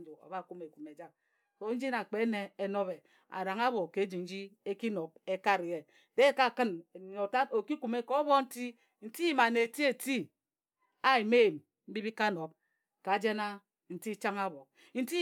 nju o bha kume ekume eja. So nji na kpe ene e nobhe a rang abho ka eji nji e ki nob e kare ye. Dee e ka kǝn nne nyo tat ka obho nti, nti n yim ane eti-eti a yima eyim mbi bi ka nob ka jena nti chang abho. Nti n